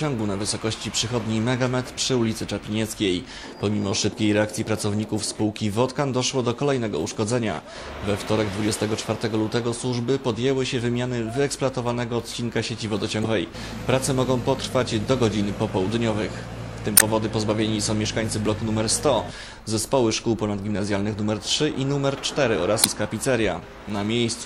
na wysokości przychodni Megamet przy ulicy Czapinieckiej. Pomimo szybkiej reakcji pracowników spółki Wodkan doszło do kolejnego uszkodzenia. We wtorek 24 lutego służby podjęły się wymiany wyeksploatowanego odcinka sieci wodociągowej. Prace mogą potrwać do godzin popołudniowych. Tymczasowo wody pozbawieni są mieszkańcy bloku numer 100, zespoły szkół ponadgimnazjalnych numer 3 i numer 4 oraz pobliska pizzeria. Na miejscu